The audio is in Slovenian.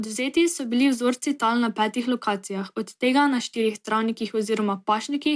Odvzeti so bili vzorci tal na petih lokacijah, od tega na štirih travnikih oziroma pašnikih